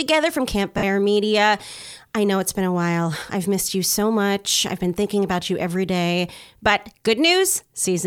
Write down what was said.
Together from Campfire Media. I know it's been a while. I've missed you so much. I've been thinking about you every day. But good news season